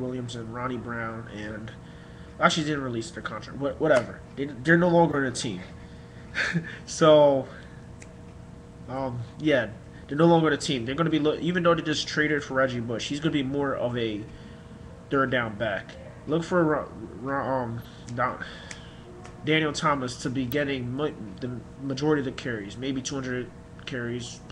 Williams and Ronnie Brown, and actually didn't release their contract. What, whatever, they, they're no longer in a team. so, um, yeah, they're no longer in a team. They're going to be even though they just traded for Reggie Bush, he's going to be more of a third down back. Look for um, Daniel Thomas to be getting the majority of the carries, maybe 200 carries